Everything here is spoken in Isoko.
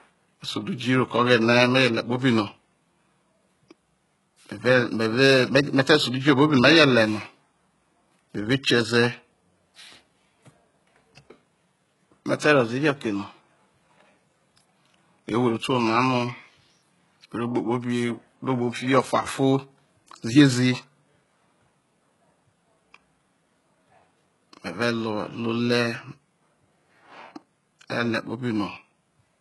Suile ujiroke oghenemajele kpobinome̠ ve̠me̠ ve̠ meje suo̠lo ujiro kpobinome̠je̠ le̠ no, me̠ve̠ kie̠ze̠ me̠te rowo ze irioke no me re nwere oto uwor nano nwere ogbe kpobi roogbe kpobi fibo fuafo, ziezi me ve̠ le̠ ole̠ me̠je̠ le̠ kpobi nome